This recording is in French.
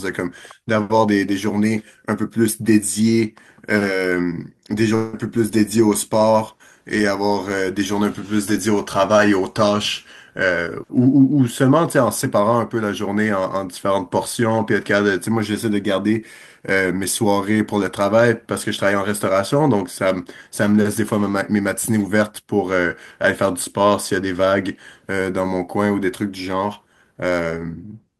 de, comme d'avoir des, des journées un peu plus dédiées, euh, des journées peu plus dédiées au sport et avoir euh, des journées un peu plus dédiées au travail, aux tâches. Euh, ou, ou- ou seulement, tu sais, en séparant un peu la journée en, en différentes portions, puis être capable de- tu sais, moi, j'essaie de garder euh, mes soirées pour le travail parce que je travaille en restauration, donc ça, me- ça me laisse des fois ma- ma- mes matinées ouvertes pour euh, aller faire du sport s'il y a des vagues euh, dans mon coin ou des trucs du genre. Euh,